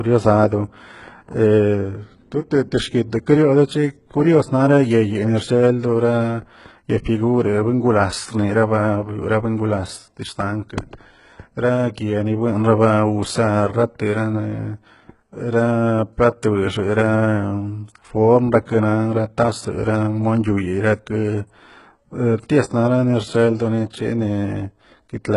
dorio zado, to- to teshkit tarario tochek kuriosnale yiyeni xsheld yaafigure wlas niraba gurabuen glas chtankə, gradiani buenra naꞌ usa ratera ra platera roxa form rakera tasera wonyuyirakə tiesdane xshel nechene